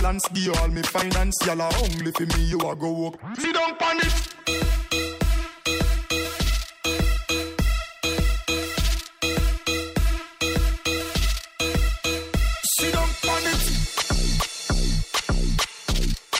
balance. Give all me finance, girl. Only for me you a go up. Sit down, panic.